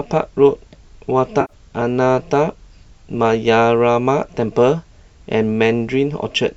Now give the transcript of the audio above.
Road Wat Ananda Metyarama Temple and Mandarin Orchard